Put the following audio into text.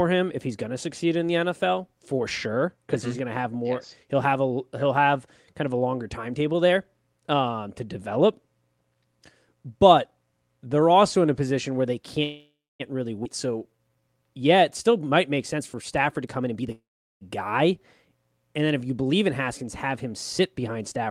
him if he's going to succeed in the NFL for sure because mm-hmm. he's going to have more. Yes. He'll have a he'll have kind of a longer timetable there um, to develop, but they're also in a position where they can't really wait. So yeah, it still might make sense for Stafford to come in and be the guy, and then if you believe in Haskins, have him sit behind Stafford,